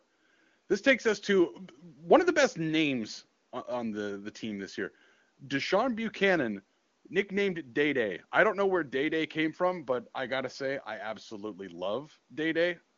This takes us to one of the best names on the, the team this year. Deshaun Buchanan, nicknamed Day Day. I don't know where Day Day came from, but I gotta say, I absolutely love Day Day.